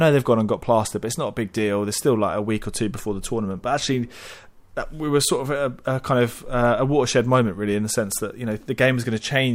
know they've gone and got plastered, but it's not a big deal. There's still like a week or two before the tournament, but actually. we were sort of a, a kind of uh, a watershed moment, really, in the sense that you know the game is going to change